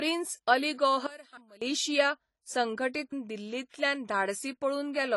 Prince Ali Gauhar हाणें militia संघटीत करून दिल्लींतल्यान धाडसी पळून गेलो.